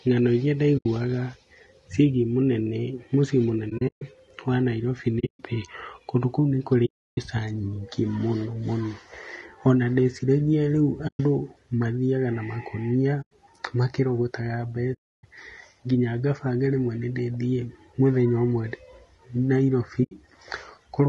ng'ano iria ndaiguaga ciĩgie mũnene mũciĩ mũnene wa Nairobi nĩatĩ kũndũ kũu nĩ kũrĩ mbeca nyingĩ mũno mũno, ona ndeciragia rĩu andũ mathiaga na makũnia makĩrogotaga mbeca, nginya ngabanda rĩmwe nĩndĩrĩthiĩ mũthenya ũmwe Narobi